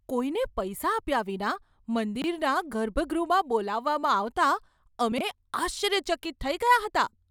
કોઈને પૈસા આપ્યા વિના મંદિરના ગર્ભગૃહમાં બોલાવવામાં આવતા અમે આશ્ચર્યચકિત થઈ ગયા હતા.